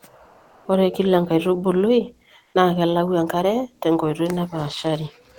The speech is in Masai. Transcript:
ore kila enkaitubului naa kelau enkare te nkoitoi napaashari